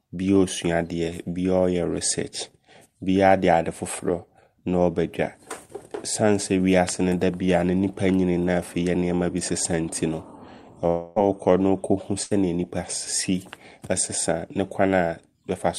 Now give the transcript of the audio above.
Biaa ɔɔsua. Biaa ɔɔyɛ research. Biaa de ade foforɔ ne ɔɔba dwa. Siane sɛ wiase no da biaa nnipa nyini na afei yɛ nneɛma bi sesa nti no. Ɛwɔ wokɔ ne wokɔhu sɛneɛ nnipa si ɛsesa ne kwane a bɛ fa